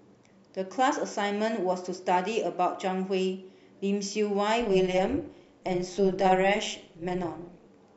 the class assignment was to study about Zhang Hui Lim Siew Wai William and Sundaresh Menon